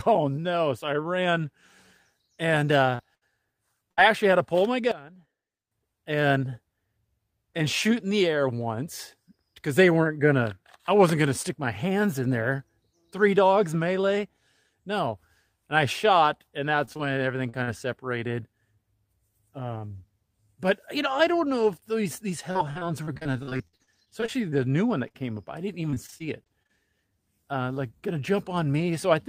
oh no. So I ran and uh, I actually had to pull my gun and and shoot in the air once because they weren't gonna I wasn't gonna stick my hands in there. Three dogs melee. No. And I shot, and that's when everything kind of separated. Um but you know, I don't know if these these hellhounds were gonna like especially the new one that came up. I didn't even see it uh, like gonna jump on me. So I